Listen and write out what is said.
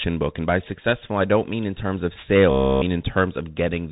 book, and by successful, I don't mean in terms of sales, I mean in terms of getting the